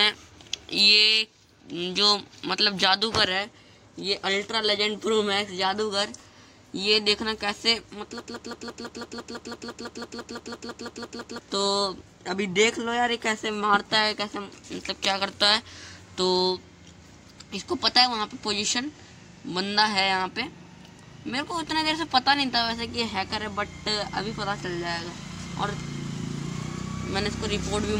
ये जो मतलब जादूगर है ये अल्ट्रा लेजेंड प्रो मैक्स जादूगर ये देखना कैसे मतलब तो अभी देख लो यार ये कैसे मारता है कैसे मतलब क्या करता है तो इसको पता है वहाँ पे पोजीशन बंदा है यहाँ पे मेरे को उतना देर से पता नहीं था वैसे कि हैकर है बट अभी पता चल जाएगा और मैंने इसको रिपोर्ट भी